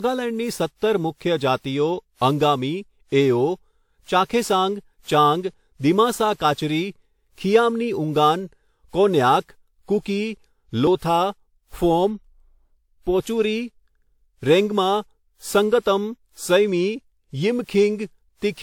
નાગાલેન્ડની સત્તર મુખ્ય જાતિઓ અંગામી, એઓ, ચાખેસાંગ, ચાંગ, દિમાસા કાચરી, ખિયામ્નીઉંગાન, કોન્યાક, કુકી, લોથા, ફોમ, પોચુરી, રેન્ગ્મા, સંગતમ, સૈમી, યિમખીંગ,